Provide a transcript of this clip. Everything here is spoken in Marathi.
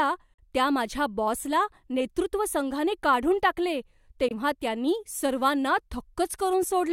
त्या माझ्या बॉसला नेतृत्व संघाने काढून टाकले तेव्हा त्यांनी सर्वांना थक्कच करून सोडले.